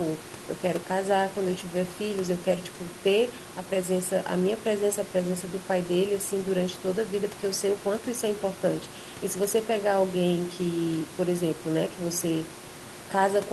Tipo, eu quero casar quando eu tiver filhos, eu quero, tipo, ter a presença, a minha presença, a presença do pai dele, assim, durante toda a vida, porque eu sei o quanto isso é importante. E se você pegar alguém que, por exemplo, né, que você casa com